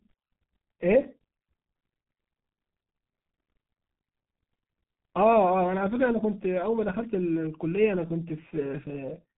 ايه اه اه انا على فكره انا كنت اول ما دخلت ال- الكليه انا كنت في في